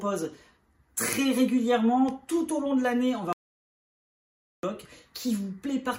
proposent très régulièrement. Tout au long de l'année, on va bloc qui vous plaît